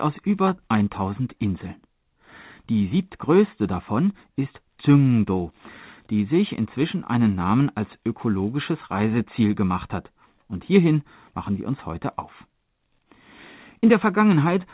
aus über 1000 Inseln. Die siebtgrößte davon ist Zhengdo, die sich inzwischen einen Namen als ökologisches Reiseziel gemacht hat. Und hierhin machen wir uns heute auf. In der Vergangenheit